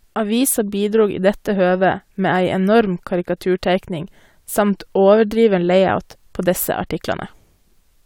Avisa bidrog i dette høvet med ei enorm karikaturteikning, samt overdriven layout, på desse artiklane.